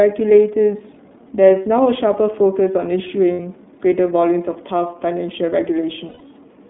regulators there is now a sharper focus on issuing greater volumes of tough financial regulations